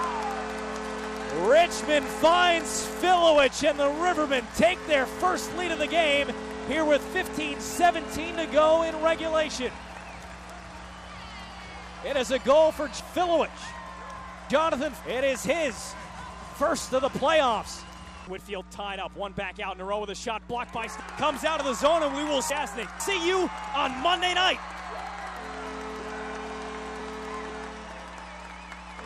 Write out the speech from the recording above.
Richmond finds Filewich, and the Rivermen take their first lead of the game here with 15 17 to go in regulation. It is a goal for Jonathan Filewich. It is his first of the playoffs. Whitfield tied up, one back out in a row with a shot blocked by Stastny. Comes out of the zone, and we will see you on Monday night.